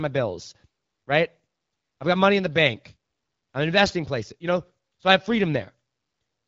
my bills, right? I've got money in the bank. I'm investing places, you know, so I have freedom there.